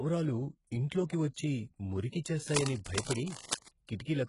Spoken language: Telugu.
పావురాలు ఇంట్లోకి వచ్చి మురికి చేస్తాయని భయపడి, కిటికీలకు